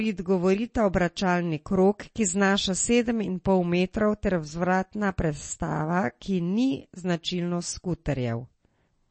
prid govorita obračalni krog, ki znaša sedem in pol metrov ter vzvratna prestava, ki ni značilnost skuterjev.